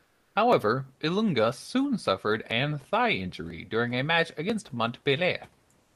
However, Ilunga soon suffered an thigh injury during a match against Montpellier.